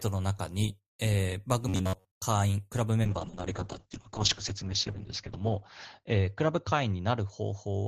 トの中に、えー、番組の会員、クラブメンバーのなり方っていうのは詳しく説明してるんですけども、えー、クラブ会員になる方法